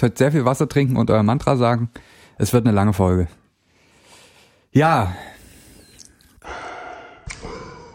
heute sehr viel Wasser trinken und euer Mantra sagen. Es wird eine lange Folge. Ja,